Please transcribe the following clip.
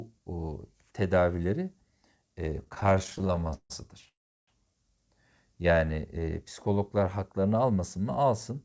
tedavileri e, karşılamasıdır. Yani e, psikologlar haklarını almasın mı? Alsın.